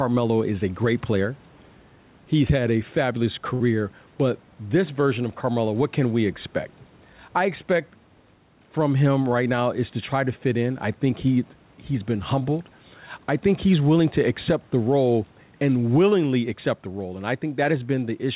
Carmelo is a great player. He's had a fabulous career, but this version of Carmelo, what can we expect? I expect from him right now is to try to fit in. I think he he's been humbled. I think he's willing to accept the role and willingly accept the role. And I think that has been the issue